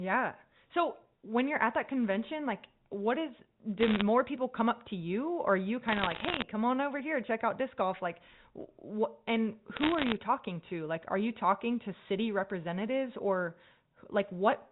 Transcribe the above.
yeah so when you're at that convention like what is do more people come up to you or you kind of like hey come on over here check out disc golf like what and who are you talking to like are you talking to city representatives or like what